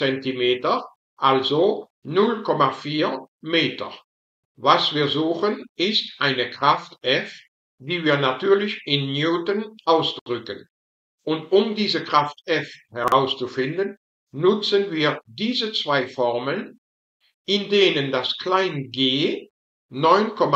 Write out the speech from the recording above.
cm, also 0,4 Meter. Was wir suchen, ist eine Kraft F, die wir natürlich in Newton ausdrücken. Und um diese Kraft F herauszufinden, nutzen wir diese zwei Formeln, in denen das klein g